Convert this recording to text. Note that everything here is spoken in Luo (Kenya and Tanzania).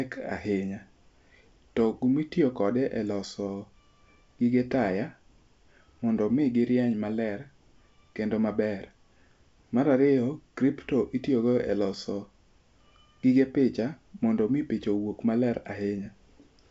tek ahinya. To kumitiyo kode e loso gige taya, mondo mi girieny maler kendo maber. Mar ariyo kripto itiyogo e loso, gige picha mondo mi picha owuog maler ahinya.